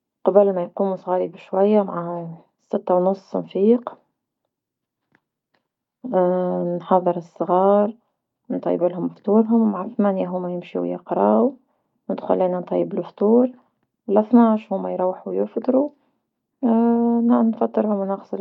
قبل ما يقمو صغاري بشوية مع ستة ونص نفيق، نحضر صغار نطيبلهم فطورهم مع ثمانية هما يمشي يقراو ندخل انا نطيب لفطور لثناعش هما يرحون يفطرو نعاود نفطرهم ونغسل